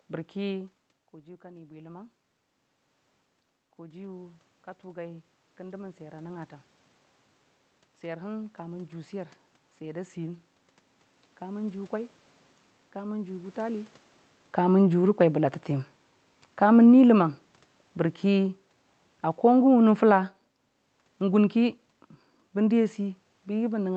bərki kojiyʊ ka ni bwi ləmang kojiyʊ ka tʊgai kən dəmən swer a jutang swer hən kamən ju swer, swer da sein ka mən ju kwai kamən ju butai kamən jure kwaibə latətiyəm ka mən nui ləman bər ko wənə ko jərki bən di a sei nnəngngawe